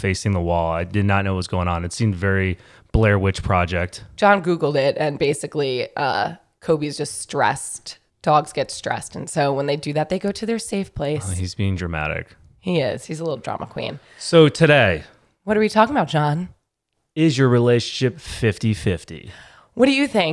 facing the wall. I did not know what was going on. It seemed very Blair Witch Project. John Googled it, and basically, uh, Kobe's just stressed. Dogs get stressed. And so when they do that, they go to their safe place. Oh, he's being dramatic. He is. He's a little drama queen. So today, what are we talking about, John? Is your relationship 50 50? What do you think?